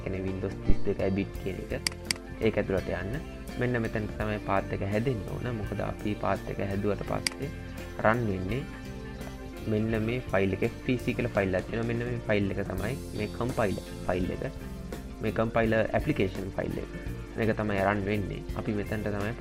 එකන වින්ඩෝස් තිස් දෙකයි බිට් කියන එක ඒ ඇතුළට යන්න මෙන්න මෙතැන් තමයි පාත්තක හැදෙන්න්න ඕන මොකද අපි පාත්තක හැදුවට පස්සේ රන් වෙන්නේ මෙන්න මේ ෆයිල් එක පිසි කල ෆයිල් ඇතින මෙන්න මේ ෆයිල් එක තමයි මේ කම්පයිල් ෆයිල් එක මේ කම්පයිල ඇපලිකේෂන් ෆයිල් එක තමයි අරන් වෙන්නේ අපි මෙතැන්ට තමයි